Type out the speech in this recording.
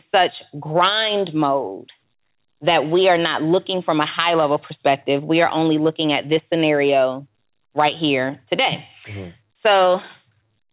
such grind mode that we are not looking from a high level perspective. We are only looking at this scenario right here today. Mm-hmm. So